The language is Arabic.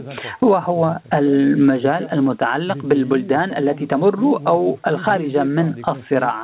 وهو المجال المتعلق بالبلدان التي تمر أو الخارجة من الصراعات